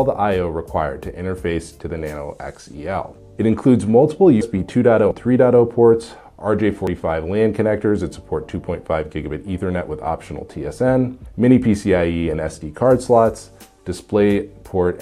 the I.O. required to interface to the nanoX-EL. It includes multiple USB 2.0 and 3.0 ports, RJ45 LAN connectors that support 2.5 gigabit Ethernet with optional TSN, mini PCIe and SD card slots, display port